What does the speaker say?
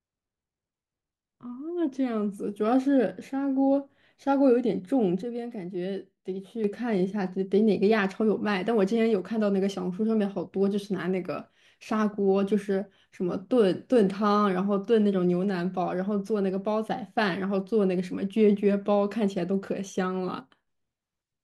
啊，这样子，主要是砂锅，砂锅有点重，这边感觉得去看一下，得得哪个亚超有卖。但我之前有看到那个小红书上面好多，就是拿那个砂锅，就是什么炖炖汤，然后炖那种牛腩煲，然后做那个煲仔饭，然后做那个什么啫啫煲，看起来都可香了。